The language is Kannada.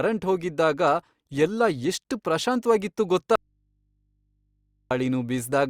ಕರೆಂಟ್ ಹೋಗಿದ್ದಾಗ, ಎಲ್ಲ ಎಷ್ಟ್ ಪ್ರಶಾಂತ್ವಾಗಿತ್ತು ಗೊತ್ತಾ.. ತಂಗಾಳಿನೂ ಬೀಸ್ದಾಗ